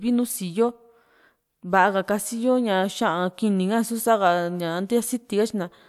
nùù síyoo va´a ka kasiyo xa´an kini ha isusa ka ña nte asiti katyina